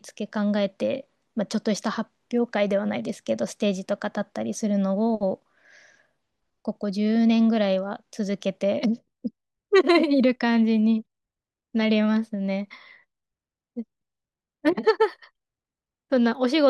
付け考えて、まあ、ちょっとした発表会ではないですけど、ステージとか立ったりするのを、ここ10年ぐらいは続けて いる感じになりますね。そんなお仕